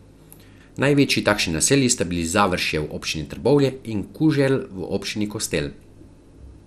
Največji takšni naselji sta bili Završje v občini Trbovlje in Kuželj v občini Kostel.